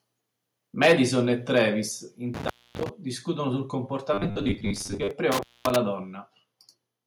Madison e Travis, intanto, discutono sul comportamento di Chris che preoccupa la donna.